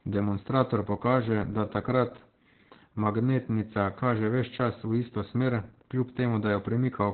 Demonstrator pokaže, da takrat magnetnica kaže ves čas v isto smer, kljub temu da jo premika